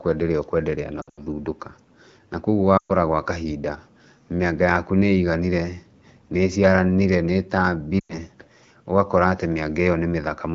kwenderea ũkwendera na gũthundũka na koguo ũgakora gwa kahinda mĩanga yaku nĩ ĩiganire, nĩ ĩciaranire, nĩ ĩtambire, ũgakora atĩ mĩanga ĩyo nĩ mĩthaka